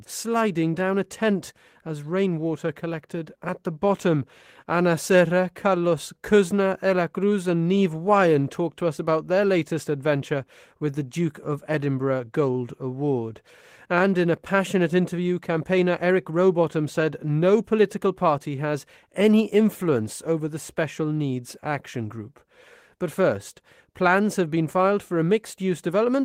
sliding down a tent as rainwater collected at the bottom. Ana Serra, Carlos Kussner, Ella Cruz, and Neave Wyan talk to us about their latest adventure with the Duke of Edinburgh Gold Award. And in a passionate interview, campaigner Eric Rowbottom said no political party has any influence over the Special Needs Action Group. But first, Plans have been filed for a mixed use development